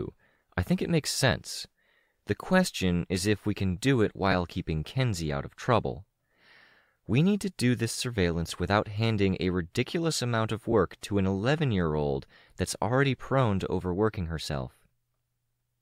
I think it makes sense. The question is if we can do it while keeping Kenzie out of trouble. We need to do this surveillance without handing a ridiculous amount of work to an 11 year old that's already prone to overworking herself.